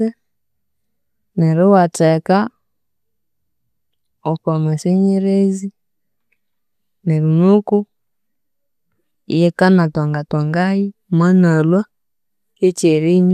neryo iwatheka okw'amasenyerezi, neryo nuku ikanatwangatwangayu, mwanalhwa eky'erinywa.